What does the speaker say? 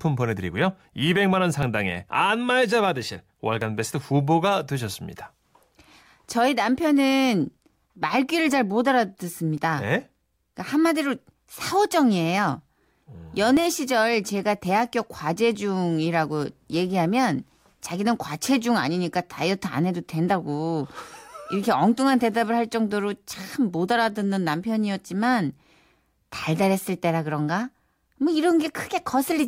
보내드리고요. 200만 원 상당의 안마의자 받으실 월간 베스트 후보가 되셨습니다. 저희 남편은 말귀를 잘 못 알아듣습니다. 네? 그러니까 한마디로 사오정이에요. 음. 연애 시절 제가 대학교 과제 중이라고 얘기하면 자기는 과체 중 아니니까 다이어트 안 해도 된다고 이렇게 엉뚱한 대답을 할 정도로 참 못 알아듣는 남편이었지만 달달했을 때라 그런가 뭐 이런 게 크게 거슬리지는